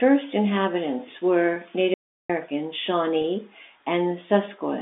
first inhabitants were Native American Shawnee and the Susquehannock.